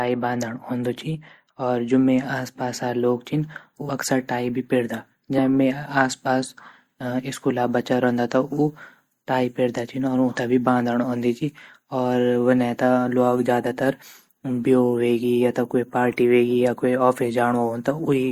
टाई बादंड औन्दु ची अर जू मेरा आसपासा लोग छिन उ अक्सर टाई भी पर्दा जने मेरा आसपास स्कूला बच्चा रंदा ता उ टाई पेर्दा छिन अर उते भी बादंड औंदी ची अर वने ता ल्वोग ज़्यादा तर ब्यो वेगि या ता क्वे पार्टी वेगि या क्वे ऑफिस जाँडु रंदु ता उ